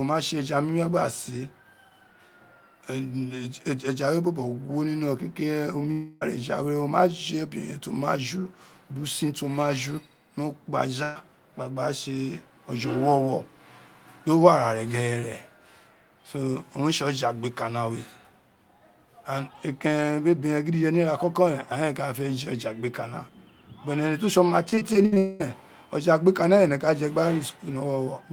o ma tse eja mimi loan gba se eja we bọbọ gwo ni. kekere ren omi ra eji we ren, wo ma je obe ejen to ma ju biri usin to maju ni ukpaja. gba tse oji ọwọwọ dọ wara ne ghere so owum re tse oje agbikuna we and ekiren biri ebiren ni ira kọkọ ren aghan e ka fé je oje agbikana but ene to tse oma tietietie ni ira eren oje agbikana eme ka je gba re school nọwọwọ